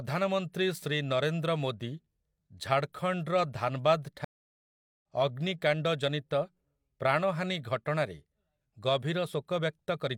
ପ୍ରଧାନମନ୍ତ୍ରୀ ଶ୍ରୀ ନରେନ୍ଦ୍ର ମୋଦୀ ଝାଡ଼ଖଣ୍ଡର ଧାନବାଦ ଅଗ୍ନିକାଣ୍ଡଜନିତ ପ୍ରାଣହାନୀ ଘଟଣାରେ ଗଭୀର ଶୋକ ବ୍ୟକ୍ତ